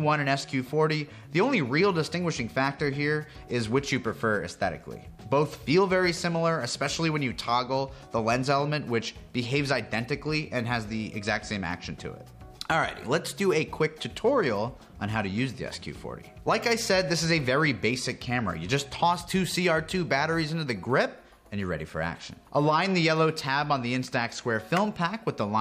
and SQ40, the only real distinguishing factor here is which you prefer aesthetically. Both feel very similar, especially when you toggle the lens element, which behaves identically and has the exact same action to it. Alrighty, let's do a quick tutorial on how to use the SQ40. Like I said, this is a very basic camera. You just toss two CR2 batteries into the grip and you're ready for action. Align the yellow tab on the Instax Square film pack with the line